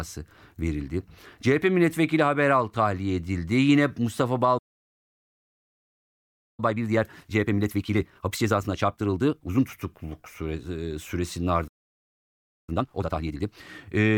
cezası verildi. CHP milletvekili Haberal tahliye edildi. Yine Mustafa Balbay bir diğer CHP milletvekili hapis cezasına çarptırıldı. Uzun tutukluluk süre, e, süresinin ardından o da tahliye edildi. Ee,